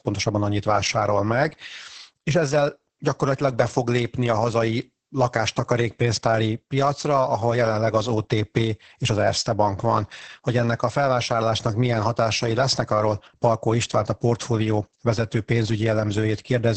pontosabban annyit vásárol meg, és ezzel gyakorlatilag be fog lépni a hazai lakástakarékpénztári piacra, ahol jelenleg az OTP és az Erste Bank van. Hogy ennek a felvásárlásnak milyen hatásai lesznek, arról Palkó Istvánt, a portfólió vezető pénzügyi elemzőjét kérdezzük,